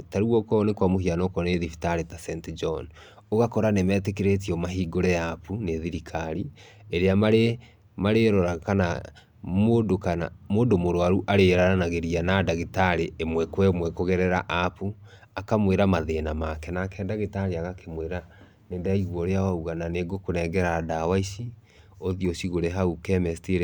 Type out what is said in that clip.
Ta rĩu okorwo nĩ kwa mũhiano okorwo nĩ thibitarĩ ta StJohn, ũgakora nĩ meetĩkĩrĩtwo mahingũre app nĩ thirikari ĩrĩa marĩ marĩroraga kana mũndũ kana mũndũ mũrũaru arĩ aranagĩria na ndagĩtarĩ ĩmwe kwa ĩmwe kũgerera app, akamwĩra mathĩna make. Nake ndagĩtarĩ agakĩmwĩra, "nĩ ndaigua ũrĩa wauga na nĩ ngũkũnengera ndawa ici ũthi ũcigũre hau chemist ĩrĩa